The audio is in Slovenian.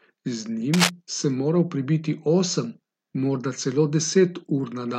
Z njim sem morala prebiti osem, morda celo deset ur na